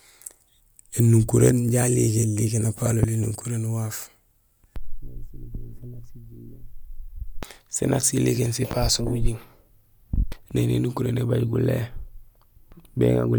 Ēnukuréén inja ligéén ligéén épalool énukuréén waaf, sén nak siligéén sipaso bujing; néni énukuréén ébaaj gulé, béŋa gulé